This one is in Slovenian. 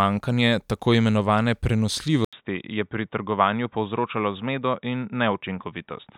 pomanjkanje tako imenovane prenosljivosti je pri trgovanju povzročalo zmedo in neučinkovitost.